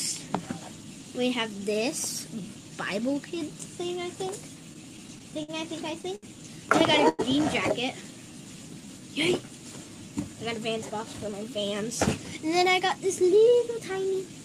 We have this Bible Kids thing, I think. Thing, I think, I think. I got a jean jacket. Yay! I got a Vans box for my Vans. And then I got this little tiny